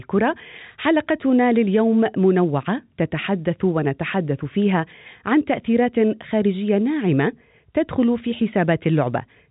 الكره. حلقتنا لليوم منوعه تتحدث ونتحدث فيها عن تاثيرات خارجيه ناعمه تدخل في حسابات اللعبه